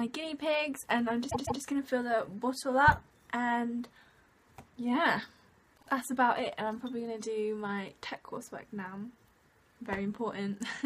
my guinea pigs and I'm just going to fill the bottle up and yeah that's about it and I'm probably going to do my tech coursework now. Very important.